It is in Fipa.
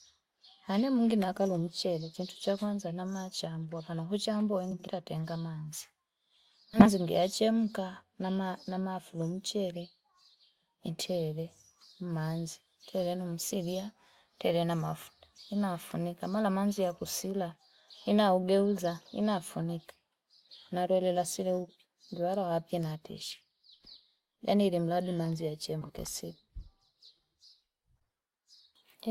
Nanemungi nakalo mchele kitu cha kwanza namachambua pana kuchambua nengi ntatenga manzi, manzi ngiyachemka nama nama fulu mchele, iteeve mmazni iteve silia iteve na mafuta nnafunika mala manzi ya kusila inaugeuza inafunika, nalole la sile upya ndo aro wapi natisha yan ilimradi umaznia yache mkese eh